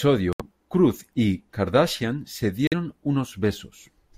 episodio, Cruz y Kardashian se dieron unos besos.